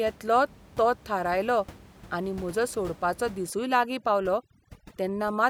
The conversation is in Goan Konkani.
येतलो तो थारायलो आनी म्हजो सोडपाचो दिसूय लागीं पावलो तेन्ना मात